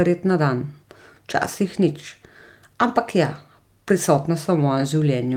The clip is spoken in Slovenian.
cigaret na dan, včasih nič, ampak ja, prisotne so v mojem življenju.